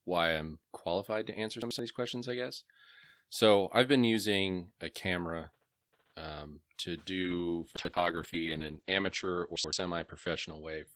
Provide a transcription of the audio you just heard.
why I'm qualified to answer some of these questions, I guess. So I've been using a camera um, to do photography in an amateur or semi professional way